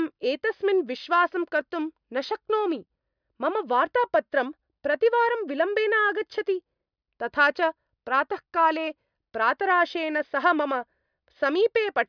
एतस्मिन् विश्वासं कर्तुं न शक्नोमि! मम वार्तापत्रं प्रतिवारं विलम्बेन आगच्छति । तथा च प्रातःकाले प्रातराशेन सह मम समीपे